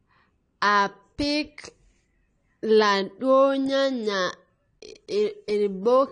iladuo nyanya